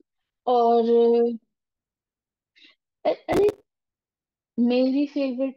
और अ- अरे मेरी फेवरेट